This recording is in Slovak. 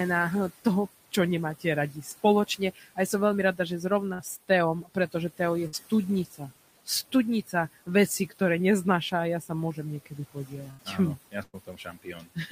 hm, to, čo nemáte radi spoločne. A ja som veľmi rada, že zrovna s Teom, pretože Teo je studnica. Studnica veci, ktoré neznáša a ja sa môžem niekedy podielať. Áno, ja som v tom šampión.